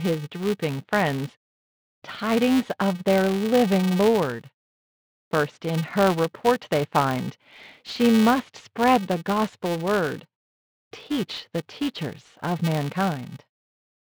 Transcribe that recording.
his drooping friends, tidings of their living Lord. First in her report they find, she must spread the gospel word, teach the teachers of mankind.